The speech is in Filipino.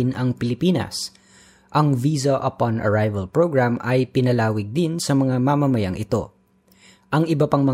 ang Pilipinas. Ang Visa Upon Arrival program ay pinalawig din sa mga mamamayang ito. Ang iba pang